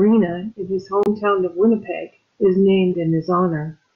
Arena in his hometown of Winnipeg is named in his honour.